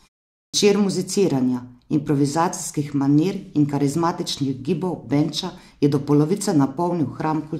Večer muziciranja, improvizacijskih manir in karizmatičnih gibov Benča je do polovice napolnil hram